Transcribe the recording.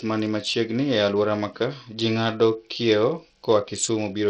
mani machiegni e aluora maka. Ji ng'ado kieo koa Kisumu biro